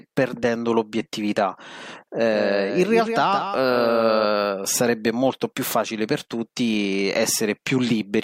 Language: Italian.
perdendo l'obiettività. Eh, in realtà eh, sarebbe molto più facile per tutti essere più liberi